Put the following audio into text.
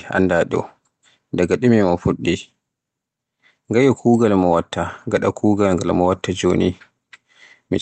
anndaɗo? Daga ɗume Mo fuɗɗi? Ñyalde kugaal mi watta gaɗa kugaal ngal mo watta joni? Mi